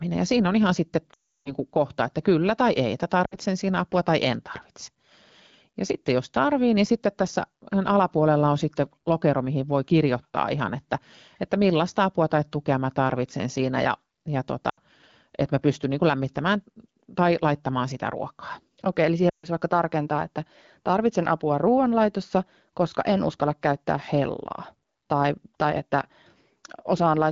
Ja siinä on ihan sitten kuin kohta, että kyllä tai ei, että tarvitsen siinä apua tai en tarvitse. Ja sitten jos tarvii, niin sitten tässä alapuolella on sitten lokero, mihin voi kirjoittaa ihan, että, että millaista apua tai tukea mä tarvitsen siinä ja, ja tota, että mä pystyn niin kuin lämmittämään tai laittamaan sitä ruokaa. Okei, eli siihen voisi vaikka tarkentaa, että tarvitsen apua ruoanlaitossa, koska en uskalla käyttää hellaa. Tai, tai että osaan